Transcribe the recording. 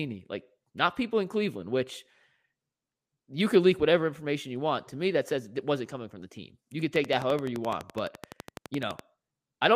like not people in Cleveland, which you could leak whatever information you want. To me, that says it wasn't coming from the team. You could take that however you want, but you know, I don't